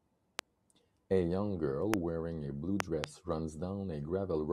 A young girl wearing a blue dress runs down a gravel